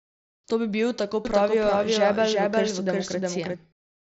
To bi bil, tako pravijo, žebelj v krsto demokracije.